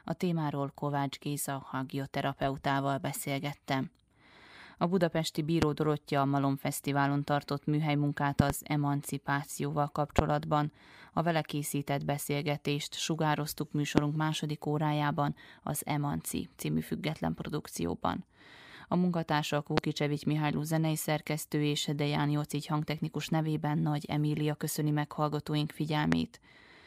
A témáról Kovács Géza hagioterapeutával beszélgettem. A budapesti Bíró Dorottya Malom Fesztiválon tartott műhelymunkát az emancipációval kapcsolatban. A vele készített beszélgetést sugároztuk műsorunk második órájában az Emanci című független produkcióban a munkatársa Kókicsevics Mihályló zenei szerkesztő és Deján Jocic hangtechnikus nevében Nagy Emília köszöni meg hallgatóink figyelmét.